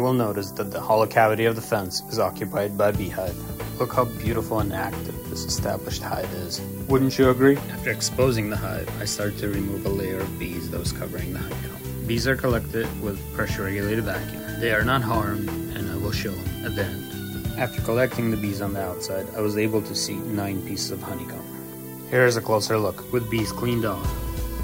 will notice that the hollow cavity of the fence is occupied by a beehive. Look how beautiful and active this established hive is. Wouldn't you agree? After exposing the hive, I started to remove a layer of bees that was covering the honeycomb. Bees are collected with pressure-regulated vacuum. They are not harmed, and I will show them at the end. After collecting the bees on the outside, I was able to see 9 pieces of honeycomb. Here's a closer look with bees cleaned off.